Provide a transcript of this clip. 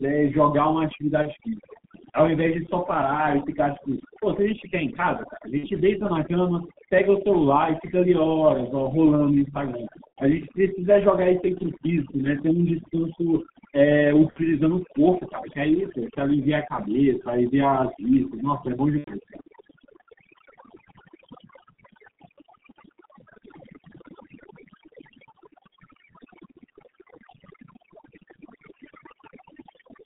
é jogar uma atividade física. Ao invés de só parar e ficar, tipo, pô, se a gente quer em casa, cara, a gente deita na cama, pega o celular e fica ali horas, ó, rolando no Instagram. A gente precisa jogar isso aí pro físico, né? Ter um descanso é, utilizando o corpo, cara. Que aí, pô, você alivia a cabeça, alivia as vistas. Nossa, é bom demais, cara.